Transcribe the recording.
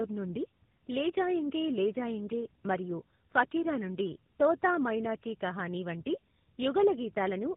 నుండి లే జాయెంగే లే జాయెంగే మరియు ఫకీరా నుండి తోతా మైనా కీ కహాని వంటి యుగళగీతాలను